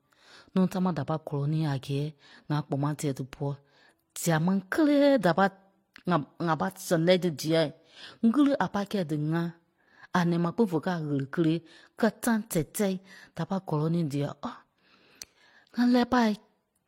núu támaa da pâi gɔ́lɔŋ ni a gɛ́ɛ ŋãa kpɔŋ mâa tɛɛ dípɔ. Diai máŋ kélee da pa- ŋa- ŋa- pâi sɛŋ lɛ́i tí diai, ŋ́gili a pâi kɛ̂i dí ŋá, a nɛ̃ɛ ma kpîŋ vé kɛ a ɣele kélee. Kɛ́lɛ tãi tɛ̂i tɛi da pâi gɔ́lɔŋ ní dîɛ Ó! ŋá lɛ́ɛ pâi